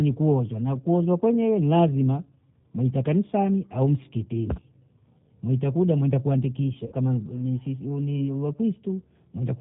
kuozwa na kuozwa kwenywe ni lazima mwite kansani au msikitini, mwite kuda mwinde kuandikisha kama sisi ni wakristu nenda